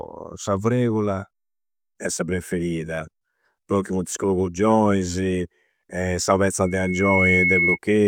sa fregula e sa preferida. Poi chi funti is cruguggioisi e sa pezza de angioi e de proccheddu.